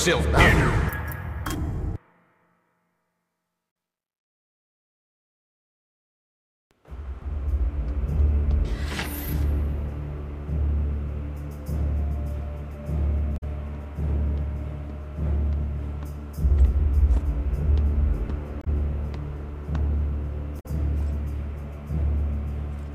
yourself ah. now.